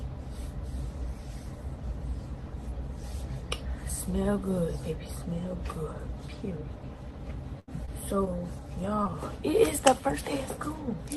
smell good, baby. Smell good. Period. So, y'all, it is the first day of school,